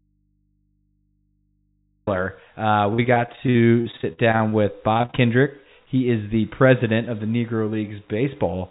awesome stellar. Uh, we got to sit down with Bob Kendrick. He is the president of the Negro Leagues Baseball